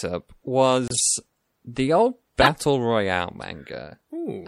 up was the old Battle Royale manga. Ooh.